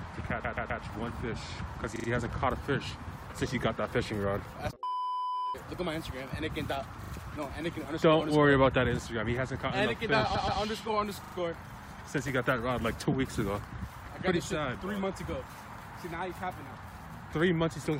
to catch one fish because he hasn't caught a fish since he got that fishing rod. I Look at my Instagram, Anakin No, Anakin underscore. Don't underscore. worry about that Instagram. He hasn't caught Anakin fish underscore underscore. Since he got that rod like two weeks ago. I got Pretty sad. Three bro. months ago. See now he's happy now. Three months you still